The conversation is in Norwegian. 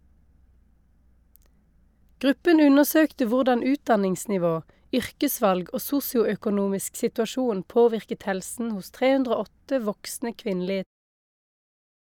Gruppen undersøkte hvordan utdanningsnivå, yrkesvalg og sosioøkonomisk situasjon påvirket helsen hos 308 voksne kvinnelige tvillingpar.